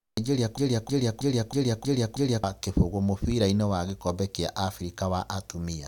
Nigeria kĩbũgũ mũbira-inĩ wa gikombe kia Africa wa atumia